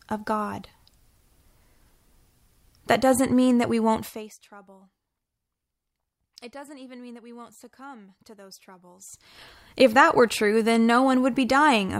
of God. That doesn't mean that we won't face trouble. It doesn't even mean that we won't succumb to those troubles if that were true, then no one would be dying of